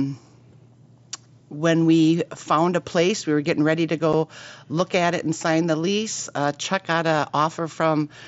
when we found a place, we were getting ready to go look at it and sign the lease. Uh, Chuck got an offer from